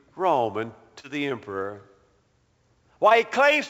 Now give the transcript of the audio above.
Rome and to the emperor. Why, he claims